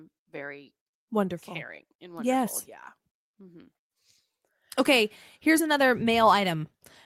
very wonderful, caring, and wonderful. Yes. Yeah. Mm-hmm. Okay, here's another mail item.